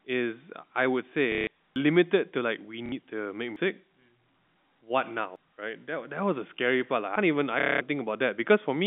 is I would say limited to like we need to make music, mm. what now? right? That, that was a scary part. Like, I can't even I even think about that because for